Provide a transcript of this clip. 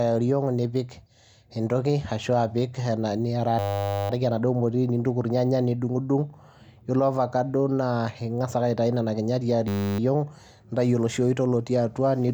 yooriong' nintuku irnyanya nidung'udung', ore ovakado naa ing'as ake aitayu Nena kinyat yooriong' nintayu oloshi ooito otii atua